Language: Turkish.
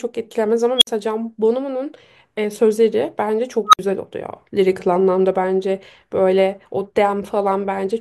çok etkilemez ama mesela Can Bonomo'nun e, sözleri bence çok güzel oluyor lirik anlamda bence böyle o dem falan bence